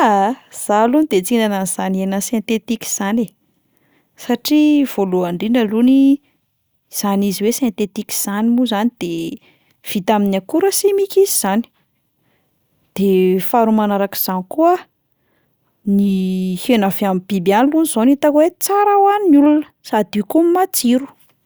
Aaa, izaho aloha de tsy hihinana an'izany sentetika 'zany, satria voalohany indrindra alohany, zany izy hoe sentetika zany moa zany de vita amin'ny akora simika izy izany, de faharoa manarak'izany koa ny hena avy amin'ny biby ihany alohany izao no hitako hoe tsara ho an'ny olona, sady io koa no matsiro.